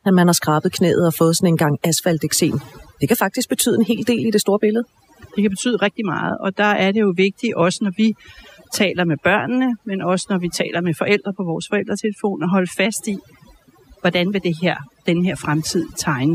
man har skrabet knæet og fået sådan en gang asfalteksem? Det kan faktisk betyde en hel del i det store billede. Det kan betyde rigtig meget, og der er det jo vigtigt, også når vi taler med børnene, men også når vi taler med forældre på vores forældretelefon, at holde fast i, hvordan vil det her, den her fremtid tegne